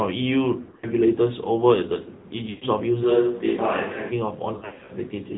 E U regulators over its use of user data and tracking of online activities